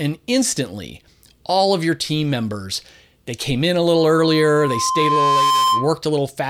and instantly all of your team members they came in a little earlier, they stayed a little later, they worked a little